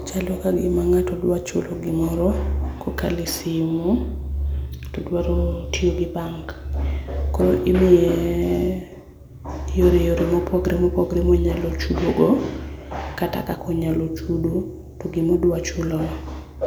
chalo kagima ng'ato dwa chulo gimoro kokalo e simu to dwaro tiyo gi bank. Koro imiye yore yore mopogore mopogore monyalo chudo go kata kaka onyalo chudo, to gimodwachulo no.